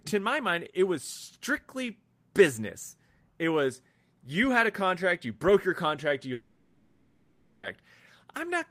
to my mind, it was strictly business. It was you had a contract, you broke your contract, you contract. I'm not